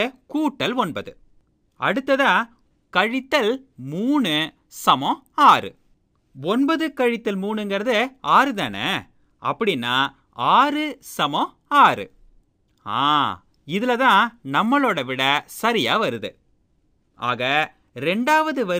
கூட்டல் ஒன்பது அடுத்ததா கழித்தல் மூணு சமம் ஆறு ஒன்பது கழித்தல் மூணுங்கிறது ஆறு தானே அப்படின்னா ஆறு சமம் ஆறு ஆ இதில் தான் நம்மளோட விட சரியாக வருது ஆக ரெண்டாவது